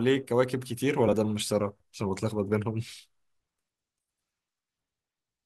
حواليه كواكب كتير ولا ده المشتري عشان بتلخبط بينهم